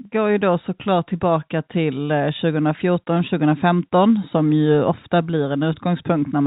går ju då såklart tillbaka till eh, 2014, 2015 som ju ofta blir en utgångspunkt när